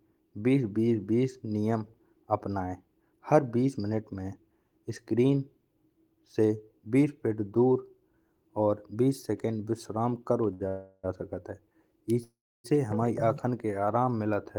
बेस नियम अपनें हर बीस मिनट में स्क्रीन से बीस फीट दूर और बीस सेकंड विश्राम करो जा सकत है। इसे हामय आखन के आराम मिलत